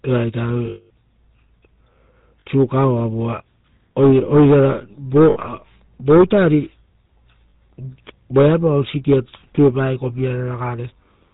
varaua sovaraia. Uva oearovu oirara oea epao kopiaragare tuepai;